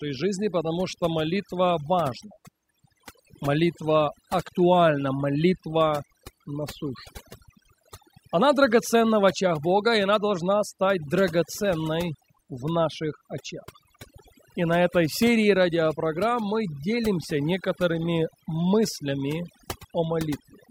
жизни, потому что молитва важна. Молитва актуальна, молитва насущна. Она драгоценна в очах Бога, и она должна стать драгоценной в наших очах. И на этой серии радиопрограмм мы делимся некоторыми мыслями о молитве.